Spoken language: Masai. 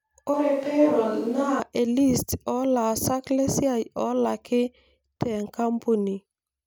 Ore payroll naa elist oolaasak lesiai oolaki te nkambuni.